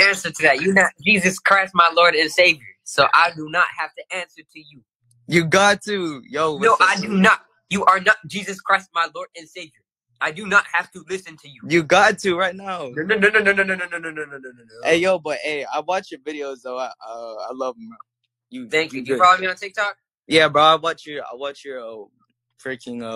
answer to that. You not Jesus Christ, my Lord and Savior. So I do not have to answer to you. You got to, yo. No, I do not. You are not Jesus Christ, my Lord and Savior. I do not have to listen to you. You got to right now. No, no, no, no, no, no, no, no, no, no, no, no, no. Hey, yo, but hey, I watch your videos though. I uh, I love them. Bro. You thank you. You, follow me on TikTok? Yeah, bro. I watch your I watch your uh, freaking uh,